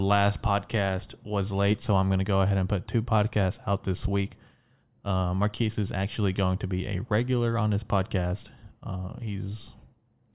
last podcast was late, so I'm going to go ahead and put two podcasts out this week. Uh, Marquise is actually going to be a regular on this podcast. Uh, he's,